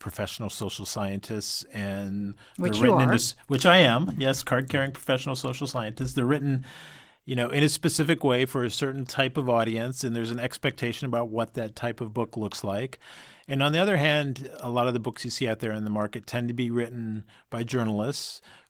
professional social scientists, and which you are. Into, which I am. Yes, card-carrying professional social scientists. They're written. You know, in a specific way for a certain type of audience, and there's an expectation about what that type of book looks like. And on the other hand, a lot of the books you see out there in the market tend to be written by journalists